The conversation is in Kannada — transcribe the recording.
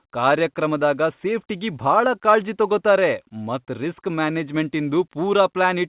ಕಾರ್ಯಕ್ರಮದಾಗ ಸೇಫ್ಟಿಗಿ ಭಾಳ ಕಾಳ್ಜಿ ತೊಗೊತಾರೆ ಮತ್ ರಿಸ್ಕ್ ಮ್ಯಾನೇಜ್ಮೆಂಟಿನ್ದು ಪೂರಾ ಪ್ಲಾನ್